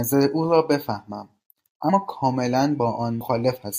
نظر او را بفهمم، اما کاملا با آن مخالف